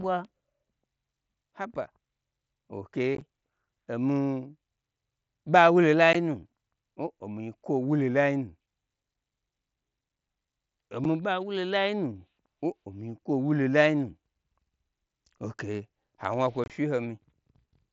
bwa haba ok omi ba wulo lai nu, omi nyi kwo wulo lai nu ok ha wna kwo fyi n homi